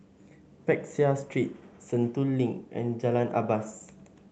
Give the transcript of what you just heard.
Peck Seah Street Sentul Link and Jalan Asas